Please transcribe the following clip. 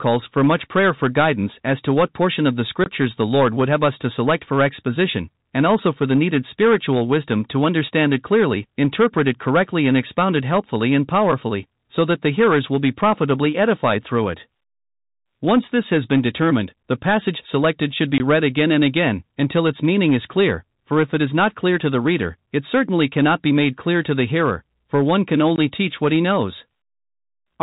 calls for much prayer for guidance as to what portion of the scriptures the Lord would have us to select for exposition, and also for the needed spiritual wisdom to understand it clearly, interpret it correctly, and expound it helpfully and powerfully, so that the hearers will be profitably edified through it. Once this has been determined, the passage selected should be read again and again until its meaning is clear, for if it is not clear to the reader, it certainly cannot be made clear to the hearer, for one can only teach what he knows.